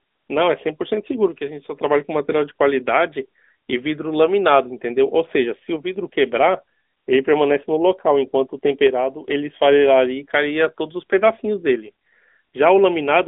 Não, é 100% seguro que a gente só trabalha com material de qualidade e vidro laminado, entendeu? Ou seja, se o vidro quebrar, ele permanece no local, enquanto o temperado ele esfarelaria e cairia todos os pedacinhos dele. Já o laminado,